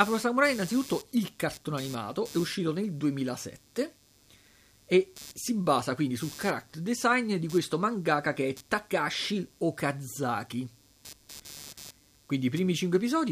Afro Samurai, innanzitutto, il cartone animato è uscito nel 2007 e si basa quindi sul character design di questo mangaka che è Takashi Okazaki. Quindi i primi 5 episodi